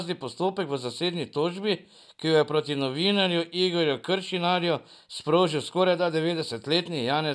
postopek v zasebni tožbi, ki jo je proti novinarju Igorju Kršinarju sprožil skorajda devetdesetletni Janez